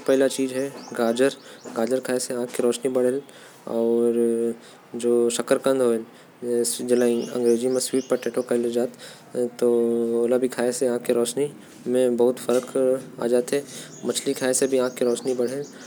गाजर, शकरकंद, मछली, लाल मिर्च, अउ। ओयस्टर खाये से आँख के रोशनी